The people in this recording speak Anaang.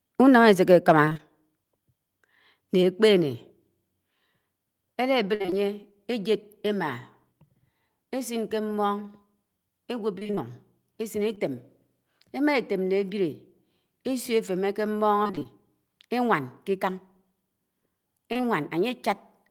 Ũnam éseké ekámá nn̄e ãkpené éla ebén añye éjed éma esìn ké mm̄on egw̄o̱bo̱ ln̄un ésin étem, émmã étem n̄ne ábilé ésio̱ etem̃e ke mmon àde éwan ké lk̄an, ew̄an ánye áchad,